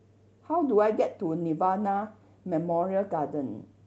how do I get to Nirvana Memorial Garden